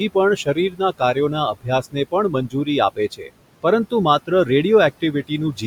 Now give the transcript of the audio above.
પણ શરીરના કાર્યોના અભ્યાસને પણ મંજૂરી આપે છે પરંતુ માત્ર રેડિયોઍક્ટિવિટીનું